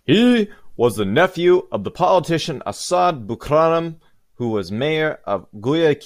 He was the nephew of the politician Assad Bucaram, who was mayor of Guayaquil.